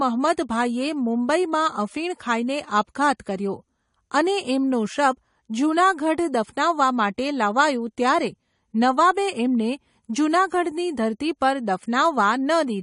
મહમદભાઈએ મુંબઈમાં અફિણ ખાઈને આપઘાત કર્યો, અને એમનું શબ જૂનાગઢ દફનાવવા માટે લવાયું ત્યારે, નવાબે એમને જૂનાગઢની ધરતી પર દફનાવવા ન